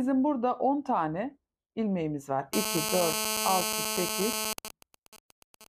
bizim burada 10 tane ilmeğimiz var. 2, 4, 6, 8.